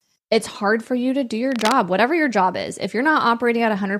it's hard for you to do your job, whatever your job is. If you're not operating at